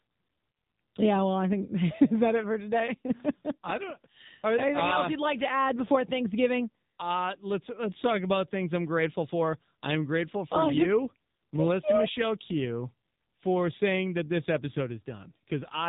yeah, well, I think is that it for today. I don't. Are, Anything uh, else you'd like to add before Thanksgiving? Uh, let's let's talk about things I'm grateful for. I'm grateful for oh, you, Melissa you. Michelle Q, for saying that this episode is done because I